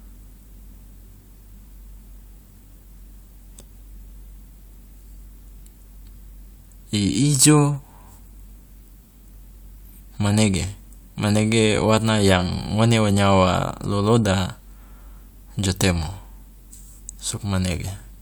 i ijo, manege, manege warna yang ngone wo nyawa loloda jo temo, sugmanege.